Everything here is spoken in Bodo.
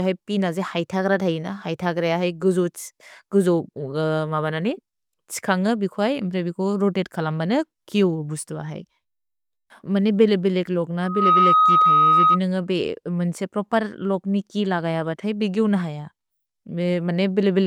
है पिन जे हैथग्र थैय न, हैथग्र है गुजो, गुजो म बन ने, त्सिकन्ग बेको है, अम्ब्रै बेको रोतते खलम्बन, किउ बुस्तु ब है। मने बेलेग्-बेलेग् लोग्न, बेलेग्-बेलेग् कि थैय, जोदि न्ग बे म्न्त्से प्रोपेर् लोग्नि कि लगय ब थै, बे गिउ न हैय। मेने बेलेग्-बेलेग्